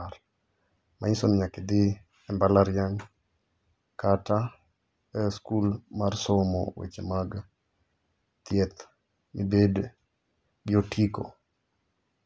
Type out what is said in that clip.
manyisoni nyaka idhi e mbalariany kata e skul mar somo weche mag thieth ibed gi otiko